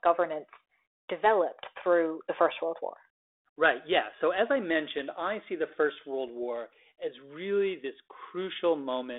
governance developed through the First World War. Right, yeah. So, as I mentioned, I see the First World War as really this crucial moment